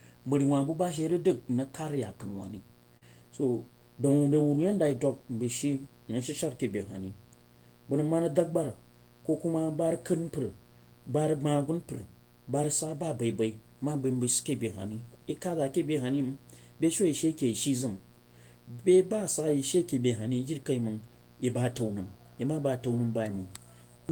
mari wah bu ba she rig dang nrig nrig kad a ya kunu wah re to dang re qur yen da a yeh dang bai she nrig shamser keh bei hah re, bang ma rig dam gar ko kuma ba rig bei hah re bang ma rig darn gar ko kuma ba rig kad mpar bai bai ma bzi bzi sid keh beu hall ri bang kad zang a keh bei hah ri mang bei sh a yeh she ken yeh she zang mang bell ba sah yeu she keh hahjirikaimang yeh ba atau nan yeh ma bang ataou nam ba yah mang yeh